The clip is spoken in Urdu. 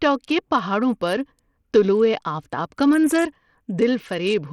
کے پہاڑوں پر طلوع آفتاب کا منظر دلفریب